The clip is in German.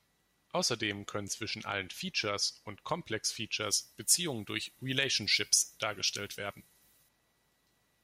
Außerdem können zwischen allen "Features" und "Complex Features" Beziehungen durch "Relationships" dargestellt werden.